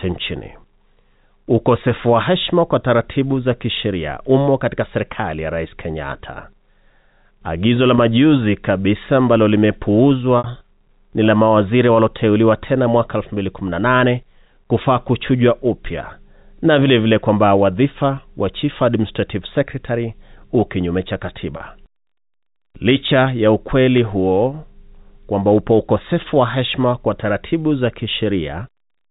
nchini. Ukosefu wa heshima kwa taratibu za kisheria umo katika serikali ya Rais Kenyatta. Agizo la majuzi kabisa ambalo limepuuzwa ni la mawaziri walioteuliwa tena mwaka 2018 kufaa kuchujwa upya na vilevile kwamba wadhifa wa Chief Administrative Secretary u kinyume cha katiba. Licha ya ukweli huo kwamba upo ukosefu wa heshima kwa taratibu za kisheria